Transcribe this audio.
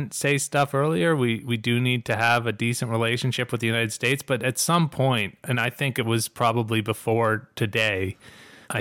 say stuff earlier. We we do need to have a decent relationship with the United States, but at some point, and I think it was probably before today, I